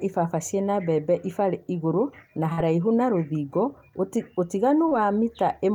ibaba ciĩna mbembe ibarĩ igũrũ na haraihu na rũthingo (utiganu ta wa mita